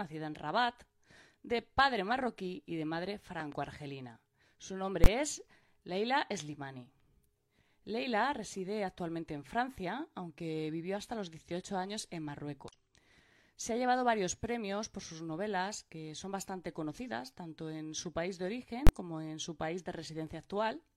nacida en Rabat, de padre marroquí y de madre franco-argelina. Su nombre es Leila Slimani. Leila reside actualmente en Francia, aunque vivió hasta los 18 años en Marruecos. Se ha llevado varios premios por sus novelas, que son bastante conocidas, tanto en su país de origen como en su país de residencia actual.